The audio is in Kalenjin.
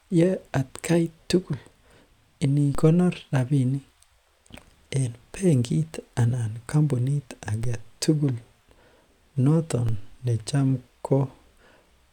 ye atakai tugul inikonor rapinik en benkit anan kompunit agetugul noton necham ko